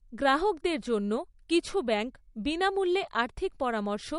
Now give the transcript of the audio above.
গ্রাহকদের জন্য কিছু ব্যাঙ্ক বিনামূল্যে আর্থিক পরামর্শ